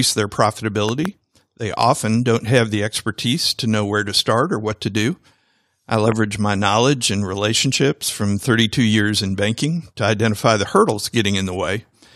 their profitability, they often don't have the expertise to know where to start or what to do. I leverage my knowledge and relationships from 32 years in banking to identify the hurdles getting in the way